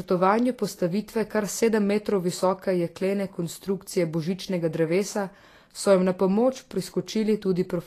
načrtovanju postavitve kar sedem metrov visoke jeklene konstrukcije božičnega drevesa so jim na pomoč priskočili tudi